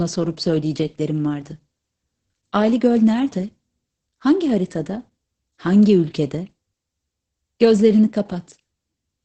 sorup söyleyeceklerim vardı. Aylı Göl nerede? Hangi haritada? Hangi ülkede? Gözlerini kapat